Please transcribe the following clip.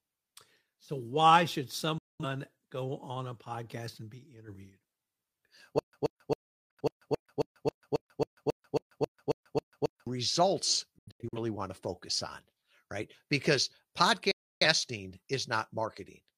so why should someone go on a podcast and be interviewed? results that you really want to focus on, right? Because podcast guesting is not marketing,